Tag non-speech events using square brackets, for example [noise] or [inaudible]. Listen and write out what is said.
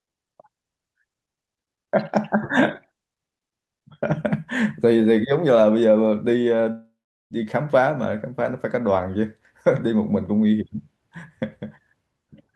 thì thì giống như là bây giờ đi ờ, đi khám phá mà khám phá nó phải cả đoàn chứ [laughs] đi một mình cũng nguy hiểm